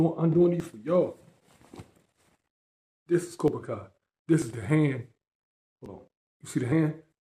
doing, I'm doing these for y'all. This is Cobra Kai. This is the hand. Hold on. You see the hand